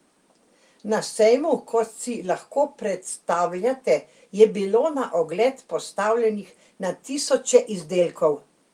Na sejmu, kot si lahko predstavljate, je bilo na ogled postavljenih na tisoče izdelkov.